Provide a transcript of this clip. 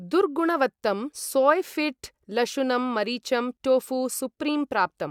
दुर्गुणवत्तं Soyfit लशुनम् मरीचम् tofu supreme प्राप्तम्।